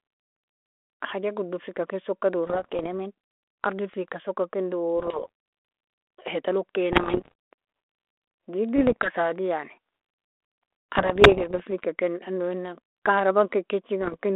haja godofika ken soka dorakinamin, ardilfika soka ken doro hitalokinamin, digdel ika sadi yani, arabia galbafika ken ano inag, kharaban kikjkan ken